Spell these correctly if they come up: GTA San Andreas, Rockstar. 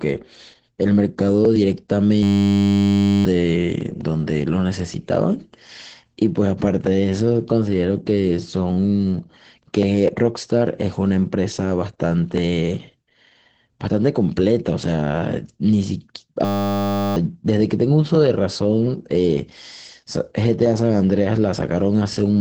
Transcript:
que el mercado directamente donde, donde lo necesitaban. Y pues aparte de eso, considero que son, que Rockstar es una empresa bastante bastante completa, o sea, ni desde que tengo uso de razón, eh, sa- GTA San Andreas la sacaron hace un